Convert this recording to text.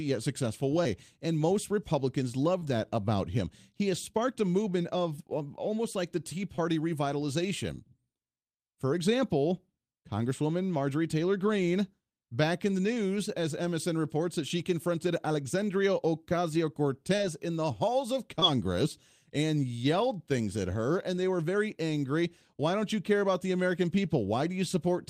yet successful way. And most Republicans love that about him. He has sparked a movement of, of almost like the Tea Party revitalization. For example, Congresswoman Marjorie Taylor Greene Back in the news, as MSN reports that she confronted Alexandria Ocasio Cortez in the halls of Congress and yelled things at her, and they were very angry. Why don't you care about the American people? Why do you support